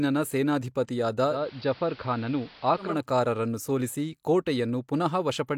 ಸೇನಾಧಿಪತಿಯಾದ ಜಫರ್ ಖಾನನು ಆಕ್ರಮಣಕಾರರನ್ನು ಸೋಲಿಸಿ ಕೋಟೆಯನ್ನು ಪುನಃ